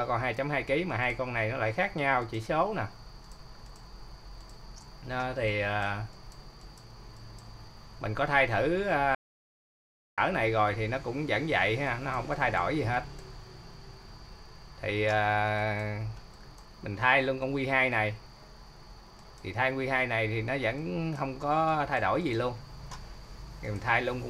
con 2.2 kg mà hai con này nó lại khác nhau chỉ số nè nó thì à, mình có thay thử à, chở này rồi thì nó cũng vẫn vậy ha nó không có thay đổi gì hết thì à, mình thay luôn con Q2 này thì thay Q2 này thì nó vẫn không có thay đổi gì luôn thì mình thay luôn con